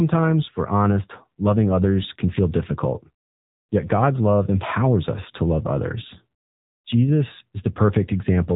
Sometimes, if we're honest, loving others can feel difficult. Yet God's love empowers us to love others. Jesus is the perfect example